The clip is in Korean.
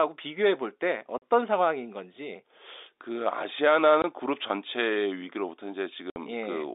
비교해 볼 때 어떤 상황인 건지. 그 아시아나는 그룹 전체 위기로부터 이제 지금 예.